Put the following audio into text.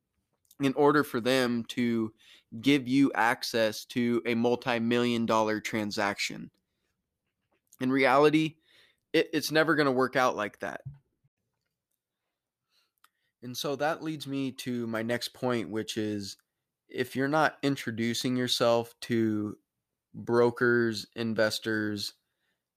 in order for them to give you access to a multi million dollar transaction. In reality, it, it's never going to work out like that. And so that leads me to my next point, which is if you're not introducing yourself to brokers, investors,